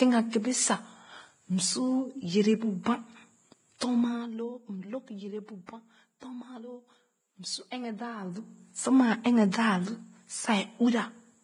tènga kɛbɛɛ sa m su yere bu banh tɔnmaa loo m lōg yere bu banh tɔn maa loo su eghe daalu sor maa ɛghe daalu sa ee uwi ra